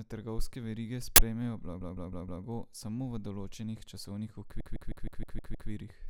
trgovske verige sprejmejo blago samo v določenih časovnih okvirih.